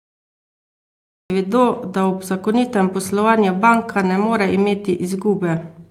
vedo, da ob zakonitem poslovanju Banka ne more imeti izgube!